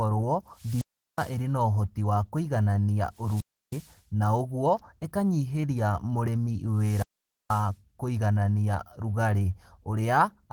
gũkorwo na ũhoti wa kuiganania na ũguo ĩkanyihĩria mũrĩmi kuiganania rugarĩ ũrĩa